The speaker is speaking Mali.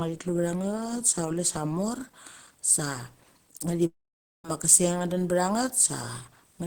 tlu vang net sa chule sa mor sa, ngthi chama keseng nge den ba nget sa